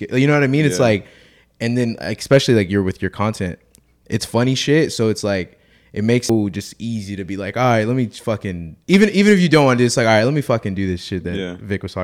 get you know what I mean? Yeah. It's like and then especially like you're with your content. It's funny shit, so it's like it makes so just easy to be like, all right, let me fucking even even if you don't want to, it's like, all right, let me fucking do this shit that yeah. Vic was talking